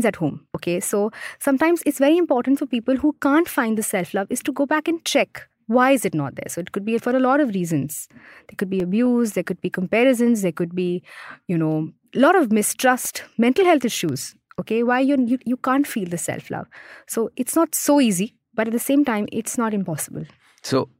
at home okay so sometimes it's very important for people who can't find the self love is to go back and check why is it not there so it could be for a lot of reasons there could be abuse there could be comparisons there could be you know a lot of mistrust mental health issues okay why you you, you can't feel the self love so it's not so easy but at the same time it's not impossible so